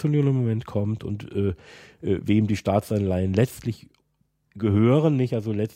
im Moment kommt und äh, äh, wem die Staatsanleihen letztlich gehören, nicht? Also